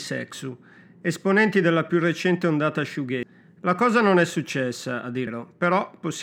Sexu, esponenti della più recente ondata shoegaze. La cosa non è successa, a dire vero, però possiamo